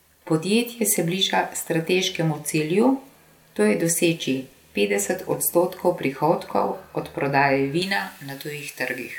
Podjetje se bliža strateškemu cilju, to je doseči petdeset odstotkov prihodkov od prodaje vina na tujih trgih.